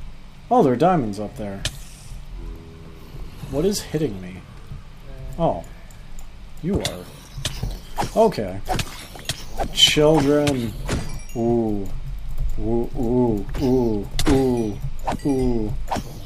Oh, there are diamonds up there. What is hitting me? Oh. You are. Okay. Children. Ooh. Ooh, ooh, ooh, ooh, ooh.